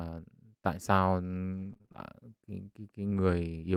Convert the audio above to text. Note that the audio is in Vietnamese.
tại sao ừ, à, cái, cái cái người yêu